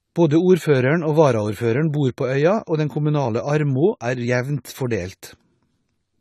Både ordføreren og varaordføreren bor på øya, og den kommunale armod er jevnt fordelt.